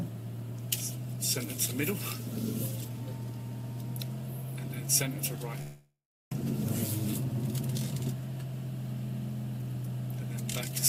Center to middle. And then center to right. Dr.